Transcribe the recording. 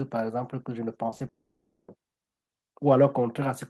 par exemple, que je ne pensais ou alors contraire à ce